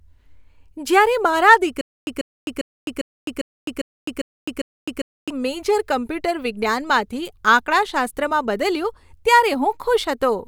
જ્યારે મારા દીકરાએ મેજર કમ્પ્યુટર વિજ્ઞાનમાંથી આંકડાશાસ્ત્રમાં બદલ્યું ત્યારે હું ખુશ હતો.